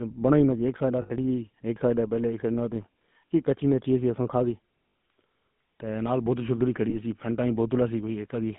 تو بنائی نہ جی۔ ایک سائیڈ سے دی ایک سائیڈ پے لے ایک سائن اپ دی کی کچّی نے چیز سی کھا لی۔ تے نال بوتل چھولتی کھڑی تھی فرنٹ بوتل سے کوئی ایک دن